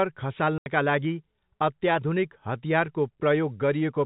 खसाल्नका लागि अत्याधुनिक हतियारको प्रयोग गरिएको